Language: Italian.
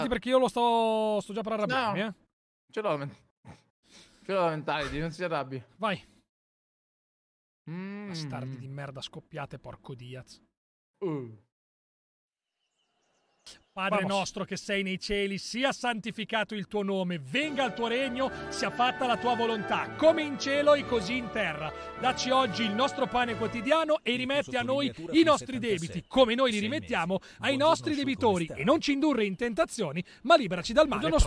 Andate. perché io lo sto. Sto già per arrabbiarmi, no. eh. Ce l'ho la mentality. Ce l'ho la mentality, non si arrabbi. Vai. Mm. Bastardi di merda scoppiate, porco Diaz. Uh. Padre Vamos. nostro che sei nei cieli, sia santificato il tuo nome, venga il tuo regno, sia fatta la tua volontà, come in cielo e così in terra. Dacci oggi il nostro pane quotidiano e rimetti a noi i nostri debiti, come noi li rimettiamo ai nostri debitori, e non ci indurre in tentazioni, ma liberaci dal male. Uno